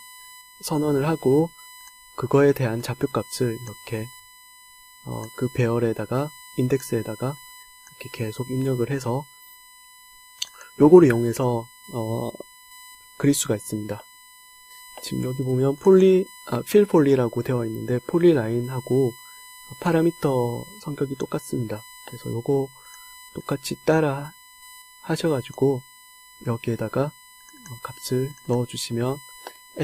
선언을 하고 그거에 대한 좌표값을 이렇게 어그 배열에다가 인덱스에다가 이렇게 계속 입력을 해서 요거를 이용해서 어, 그릴 수가 있습니다. 지금 여기 보면 폴리, 아, 필 폴리라고 되어 있는데 폴리 라인하고 파라미터 성격이 똑같습니다. 그래서 요거 똑같이 따라 하셔가지고 여기에다가 어, 값을 넣어주시면